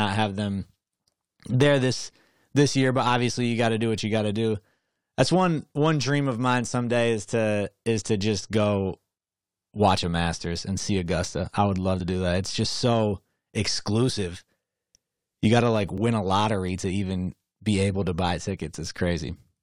not have them there this this year, but obviously you got to do what you got to do. That's one one dream of mine someday is to is to just go watch a Masters and see Augusta. I would love to do that. It's just so exclusive. You got to like win a lottery to even be able to buy tickets. It's crazy.